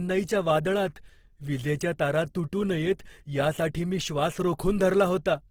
चेन्नईच्या वादळात विजेच्या तारा तुटू नयेत यासाठी मी श्वास रोखून धरला होता.